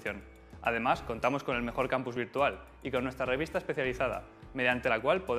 Además, contamos con el mejor campus virtual y con nuestra revista especializada, mediante la cual podrás